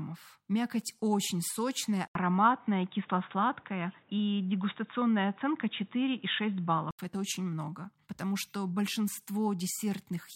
граммов. Мякоть очень сочная, ароматная, кисло-сладкая. И дегустационная оценка 4 и 6 баллов. Это очень много, потому что большинство десертных